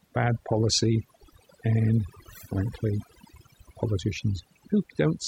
bad policy, and frankly, politicians who don't